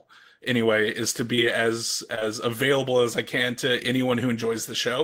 anyway is to be as as available as I can to anyone who enjoys the show.